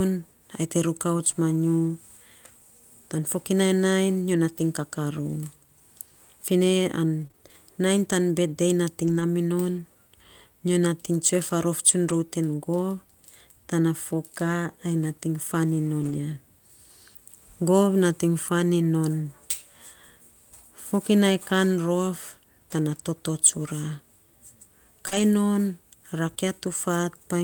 ai te rukauts manyotan fokinai nainy nyo nating kakaa rou. Fi nei an nainy tan bet dei nating naaa minon, nyo nating tsue faarof tsun rou ten gov tana foka, ai nating faan iny non ya. Gov nating faan iny non fokinai kan rof tana toto tsura. Kainin ra kia tu fa, painy